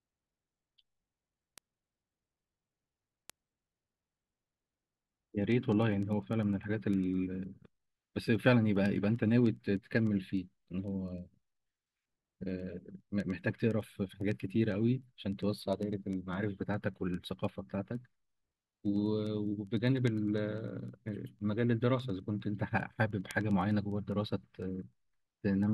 يا ريت والله يعني هو فعلا من الحاجات ال... بس فعلا يبقى يبقى أنت ناوي ت- تكمل فيه إن هو آه، م- محتاج تقرا في في حاجات كتيرة قوي عشان توسع دايرة المعارف بتاعتك والثقافة بتاعتك و- وبجانب ال- آه، مجال الدراسة إذا كنت أنت ح- حابب حاجة معينة جوه الدراسة ت- تنمي